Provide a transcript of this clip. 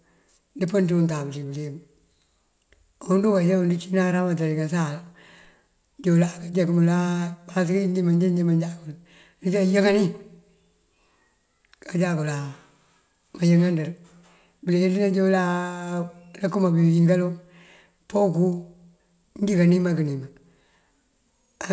Ndëpën ţí untab ţí bëliyëng awund duka já wund cína aramata dí kasal joola kaţef dula pasëkin manjá njá manjá kul nëjá yëŋanin, kajá kul áa kayëŋandër. Wund kacina joola áa akëma bí këwín kaloŋ poku njí kanima kënima.